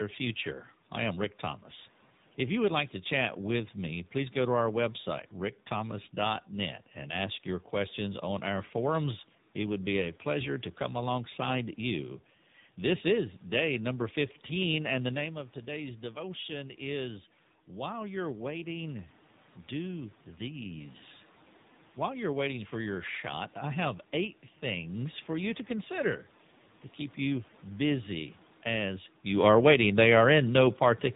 future. I am Rick Thomas. If you would like to chat with me, please go to our website, rickthomas.net, and ask your questions on our forums. It would be a pleasure to come alongside you. This is day number 15, and the name of today's devotion is While You're Waiting, do these. While you're waiting for your shot, I have eight things for you to consider to keep you busy as you are waiting. They are in no particular